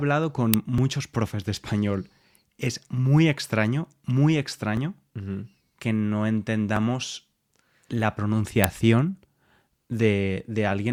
hablado con muchos profes de español. Es muy extraño, muy extraño que no entendamos la pronunciación de, de, alguien